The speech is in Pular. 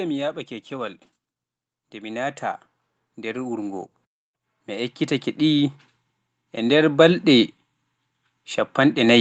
mi yaaɓa keekewal e mi naata nder wurngo, mi ekkitake-ɗi e nder balɗe cappanɗe nayi.